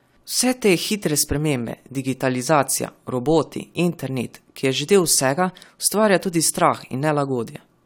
Vse te hitre spremembe, digitalizacija, roboti, internet, ki je že del vsega, ustvarja tudi strah in nelagodje.